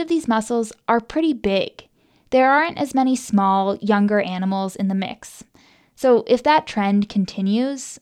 of these mussels are pretty big. There aren't as many small, younger animals in the mix. So, if that trend continues,